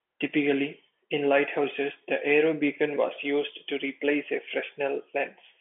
Typically, in lighthouses the Aerobeacon was used to replace a Fresnel lens.